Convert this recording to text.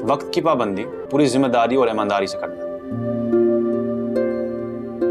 वक्त की पाबंदी और पूरी जिम्मेदारी और ईमानदारी से करना